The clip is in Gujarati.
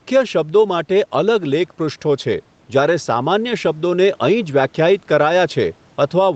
મુખ્ય શબ્દો માટે અલગ લેખ પૃષ્ઠો છે, જ્યારે સામાન્ય શબ્દોને અહીં જ વ્યાખ્યાયિત કરાયા છે અથવા